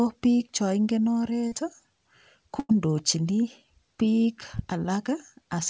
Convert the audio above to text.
piik cho ingen oret kondochini piik alak